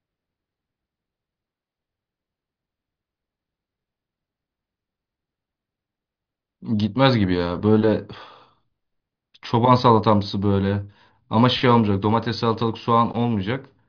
Gitmez gibi ya. Böyle üf, çoban salatamsı böyle. Ama şey olmayacak domates salatalık soğan olmayacak.